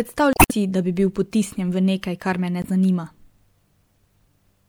predstavljam si, da bi bil potisnjen v nekaj, kar me ne zanima.